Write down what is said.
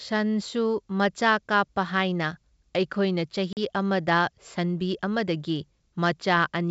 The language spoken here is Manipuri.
ꯁꯟꯁꯨ ꯃꯆꯥ ꯀꯥꯞꯄ ꯍꯥꯏꯅ ꯑꯩꯈꯣꯏꯅ ꯆꯍꯤ ꯑꯃꯗ ꯁꯟꯕꯤ ꯑꯃꯗꯒꯤ ꯃꯆꯥ ꯑꯅꯤ